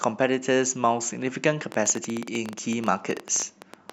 competitors mount significant capacity in key markets